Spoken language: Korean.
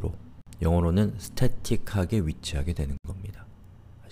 영어로는 s t a t i c 하게 위치하게 되는 겁니다.